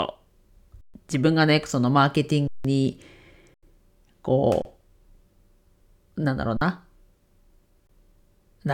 と自分がね、そのマーケティンに、こう、なんだろうな、流